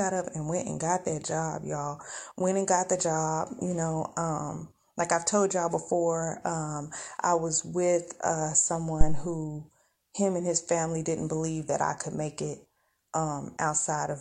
got up and went and got that job y'all went and got the job you know um like I've told y'all before, um, I was with uh, someone who, him and his family didn't believe that I could make it um, outside of